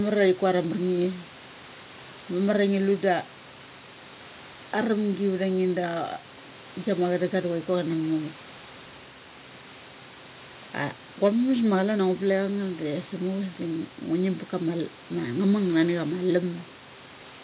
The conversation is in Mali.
mamar a thi kuar a amarnge. Mamar angi lu da arumgi vtha nge da gia ma chadung ga da chuai ku ia chana man mamar. A gua mesmes ma chalan ia ngu piechangeth da sek muchys de ngu sek makama lat ma nga mung nani chama lum.